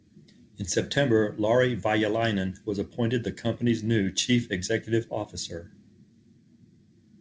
In September Lauri Veijalainen was appointed the company's new Chief Executive Officer.